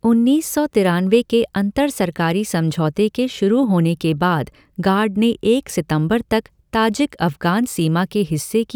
उन्नीस सौ तिरानवे के अंतर सरकारी समझौते के शुरू होने के बाद गार्ड ने एक सितंबर तक ताजिक अफ़गान सीमा के हिस्से